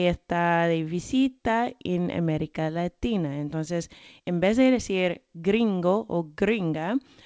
está de visita en América Latina. Entonces, en vez de decir gringo o gringa,